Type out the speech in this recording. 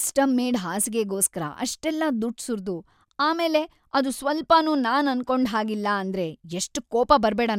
custom-made ಹಾಸಿಗೆಗೋಸ್ಕರ ಅಷ್ಟೆಲ್ಲ ದುಡ್ಡ್‌ ಸುರ್ದು ಆಮೇಲೆ ಅದು ಸ್ವಲ್ಪನೂ ನಾನ್‌ ಅನ್ಕೊಂಡ್‌ ಹಾಗಿಲ್ಲ ಅಂದ್ರೆ ಎಷ್ಟ್‌ ಕೋಪ ಬರ್ಬೇಡ